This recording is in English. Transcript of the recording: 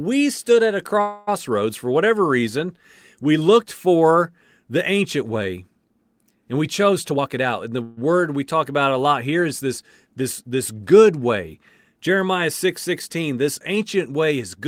we stood at a crossroads for whatever reason. We looked for the ancient way, and we chose to walk it out. And the word we talk about a lot here is this this this good way. Jeremiah 6:16, 6, this ancient way is